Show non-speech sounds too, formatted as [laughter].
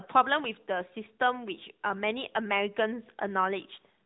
problem with the system which [unintelligible] many Americans acknowledged